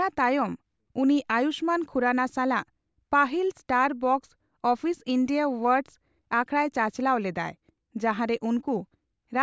ᱛᱟᱭᱚᱢ ᱩᱱᱤ ᱟᱭᱩᱥᱢᱟᱱ ᱠᱷᱩᱨᱟᱱᱟ ᱥᱟᱞᱟᱜ ᱯᱟᱹᱦᱤᱞ star box office India awards ᱟᱠᱷᱲᱟᱭ ᱪᱟᱪᱟᱞᱟᱣ ᱞᱮᱫᱟᱭ, ᱡᱟᱦᱟᱸᱨᱮ ᱩᱱᱠᱩ